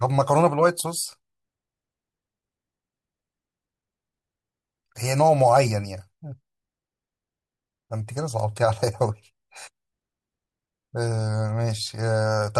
طب مكرونة بالوايت صوص هي نوع معين يعني ده انت كده صعبتي عليا أوي آه ماشي آه طب